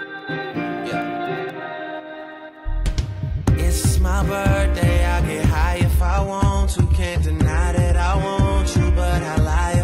It's my birthday, I get high if I want to. Can't deny that I want you, but I lie